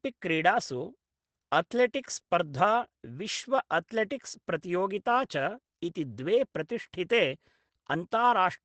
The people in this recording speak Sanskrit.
ओलम्पिक्क्रीडासु अथलेटिक्स् स्पर्धा विश्वअथलेटिक्स्प्रतियोगिता च इति द्वे प्रतिष्ठिते